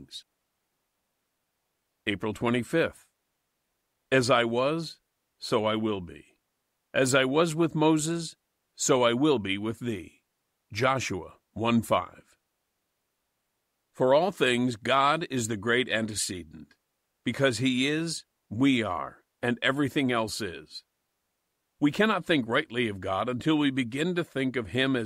April 25th. As I was, so I will be. As I was with Moses, so I will be with thee. Joshua 1 5. For all things, God is the great antecedent. Because he is, we are, and everything else is. We cannot think rightly of God until we begin to think of Him as